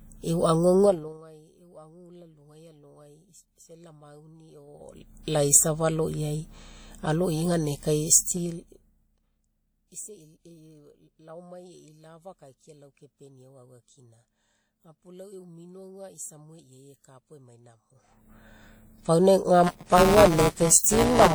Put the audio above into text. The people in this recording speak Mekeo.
E'u aguagu alogai isa la mauni or laisafa aloiiai, aloiiai ganinagai kai still, isa e'i laomai e'i love akaikia lau kepeniau aufakina. Ga puo lau e'u mino aga isa mo ei'ai ekaa pau emai namo. Pau ganinagai kai still namo